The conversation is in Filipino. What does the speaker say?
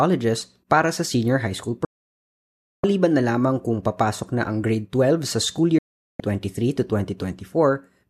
colleges para sa senior high school Maliban na lamang kung papasok na ang grade 12 sa school year 2023 to 2024